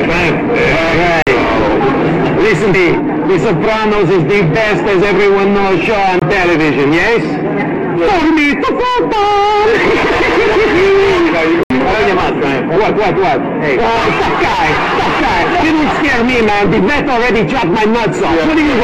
Right. right. Listen, the, the Sopranos is the best, as everyone knows, show on television, yes? For me to What, what, what? Hey. Oh, tough guy, tough guy. You don't scare me, man. The vet already chopped my nuts off. Yeah. What are you